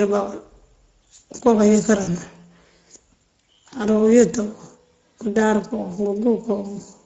báwël oko kayinkírinu. Karo uyët, umpí, undarëk, o uguko,